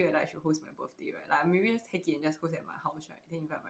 whether I should host my birthday right like maybe I just heck it and host it at my house right then invite my friends